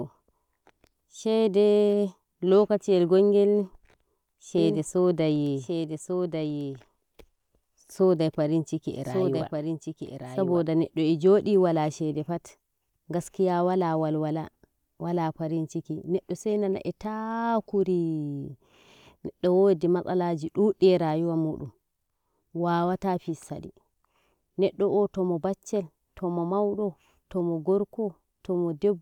shede lokaciyel ngongel shede sodai sodai farinciki e rayuwa saboda neddo e jodi wala shede pat gaskiya wala walwala wala farinciki neddo sai nana e taakuri neddo wodi matsalaji duddi e rayuwa muɗum wawata fistadi neddom o tomo baccel tomo maudo to mo gorko tomo debbo